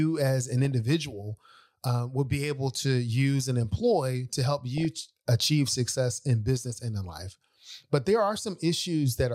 as an individual um, will be able to use and employ to help you ch- achieve success in business and in life. But there are some issues that